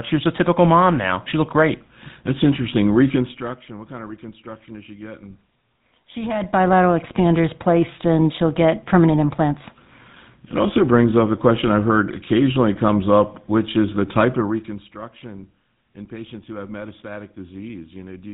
she was a typical mom now. She looked great. That's interesting. Reconstruction. What kind of reconstruction is she getting? She had bilateral expanders placed, and she'll get permanent implants. It also brings up a question I've heard occasionally comes up, which is the type of reconstruction in patients who have metastatic disease. You know, do